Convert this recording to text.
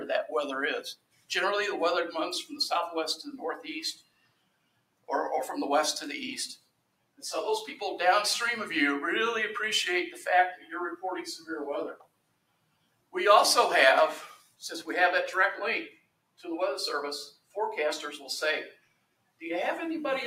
that weather is. Generally, the weather months from the southwest to the northeast or, or from the west to the east. And so those people downstream of you really appreciate the fact that you're reporting severe weather. We also have, since we have that direct link, to the Weather Service, forecasters will say, do you have anybody